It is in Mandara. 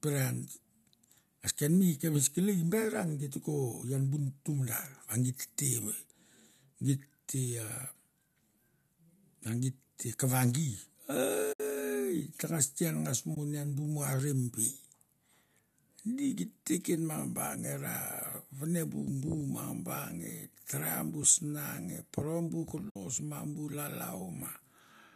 pere an akesen mi kapnets kelei ber an geit ko ian bu nutu madar, va gi tete ve, git te a va git te kaua gi ta ngas tian ngas mo ngan bu mua rem be, di git te ken mangaba nge ra vane bu bu mangaba nge tara bu sana poro bu kolos ma bu lalau ma